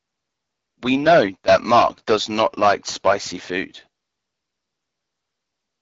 We know that Mark does not like spicy food.